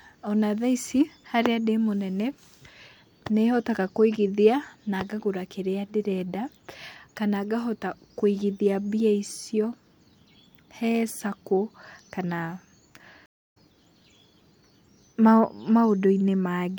Ona thaa ici harĩa ndĩmũnene, nĩhotaga kũigithia na ngagũra kĩrĩa ndĩrenda kana ngahota kũigithia mbia icio he SACCO kana maũndũ-inĩ mangĩ.